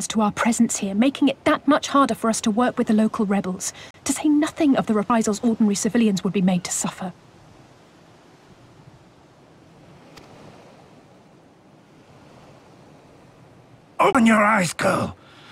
to our presence here, making it that much harder for us to work with the local rebels, to say nothing of the reprisals ordinary civilians would be made to suffer. Open your eyes, girl!